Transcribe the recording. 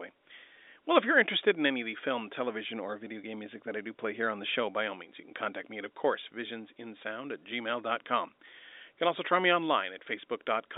Well, if you're interested in any of the film, television, or video game music that I do play here on the show, by all means, you can contact me at, of course, visionsinsound at gmail.com. You can also try me online at facebook.com